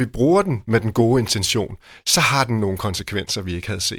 vi bruger den med den gode intention, så har den nogle konsekvenser, vi ikke havde set.